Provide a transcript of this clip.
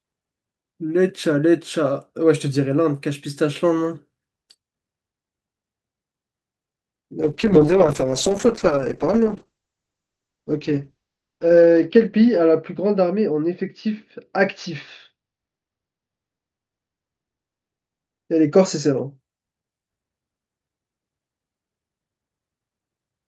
Lecha, Lecha. Ouais, je te dirais l'Inde, cache pistache l'Inde. hein. Ok, bon, on dirait, on va faire un sans faute là, et pas bien. Ok. Euh, quel pays a la plus grande armée en effectif actif? Et les Corses et Céylon.